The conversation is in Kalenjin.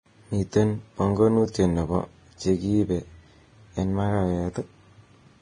miten bongonutien nebo chegiibe en magawet ii